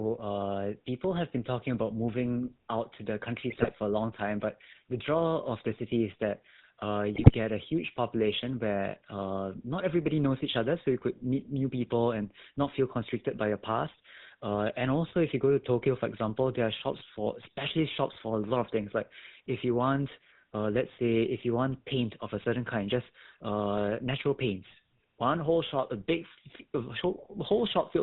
uh, people have been talking about moving out to the countryside for a long time, but the draw of the city is that uh, you get a huge population where uh, not everybody knows each other, so you could meet new people and not feel constricted by your past. Uh, and also, if you go to Tokyo, for example, there are shops for, especially shops for a lot of things. Like if you want uh, let's say if you want paint of a certain kind, just uh, natural paints, one whole shop, a big whole shop filled